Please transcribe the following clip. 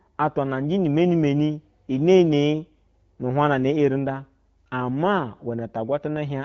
atwa na nje ni imenimeni, ineenee, nu uhwajna na ee eri nda, ama iwenɛ ta agwatana hiej